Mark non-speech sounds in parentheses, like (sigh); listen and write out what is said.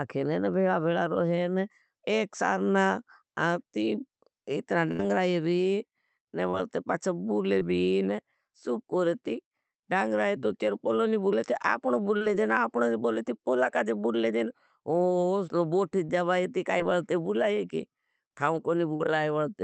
खेने न भेला भेला रोहेन एकसारना आती इतना डांगराये भी न बलते पच़ा बूले भी न। सुपकोरेती डांगराये तो तेरे पोलों न बूलेती आपनों बूलेजेन आपनों न। बूलेती पोला काजे बूलेजेन ओसलो बोठी जबायेती काई बलते बूलाय। (unintelligible) न भूला आई वाण